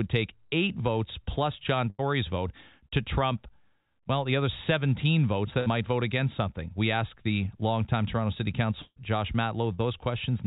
would take eight votes plus John Tory's vote to trump well, the other 17 votes that might vote against something. We ask the longtime Toronto City Councilor Josh Matlow those questions